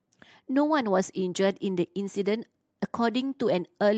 no one was injured in the incident according to an